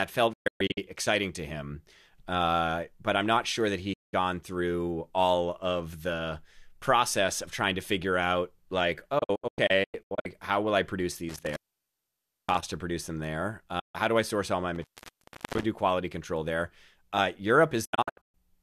that felt very exciting to him. Uh, but I'm not sure that he gone through all of the process of trying to figure out, like, oh, okay, like, how will I produce these produce them there? Uh, how do I source all my do quality control there? Uh, Europe is not